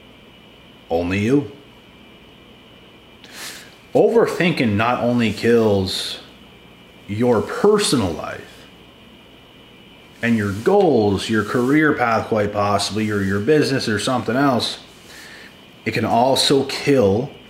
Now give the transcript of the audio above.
Only you. Overthinking not only kills your personal life and your goals, your career path, quite possibly, or your business or something else it can also kill